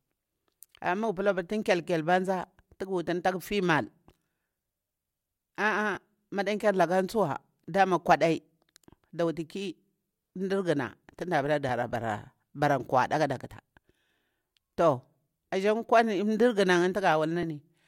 Amah maga pilah tin kel- kel banza dugu wutini tak fimal. Aa madankyar lakan tswa dama kwadai da wutu ki ndir ginah tin ɗa palah dara bara nkwa da kada ƙuta. Toh ashi nkwani ndar gina ngani tiga wulni ngani.